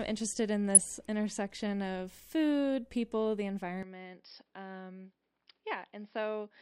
of interested in this intersection of food, people, the environment. Um, yeah, and so